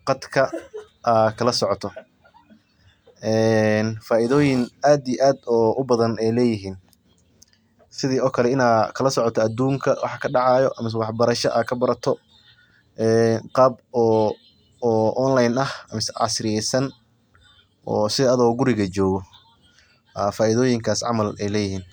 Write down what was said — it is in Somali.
waa geed qalalan.